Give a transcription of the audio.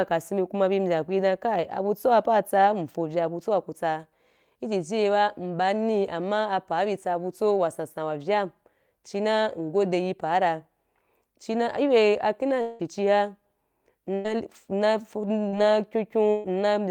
kasin bi ku ma bi mbya ku dan kai abutso wa pa’a tsa, ifovya butso wa ku tsa ijiji yeba nba’ni, amma, apa bi tsabutso wɛsansan wa vyan, chi na, ngode yi pa’ra. Chi na, ibe akina utuci ya, nna nna nna kyonkyon ina